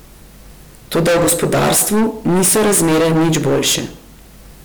Toda v gospodarstvu niso razmere nič boljše.